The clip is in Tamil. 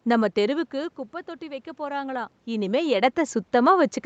நம்ம தெருவுக்கு குப்பை தொட்டி வைக்கப் போறாங்களாம். இனிமே இடத்த சுத்தமா